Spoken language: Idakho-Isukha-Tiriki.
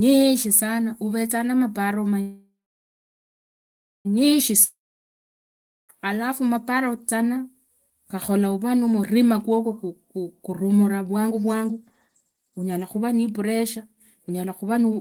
zinyishi sana uvezanga namabare zinyishishana alafu inyparo zana qakhola uvaa numurima qwoqwo qurumura vwanyavwangu unyala kuvaa niipuresha unyalu kuvaa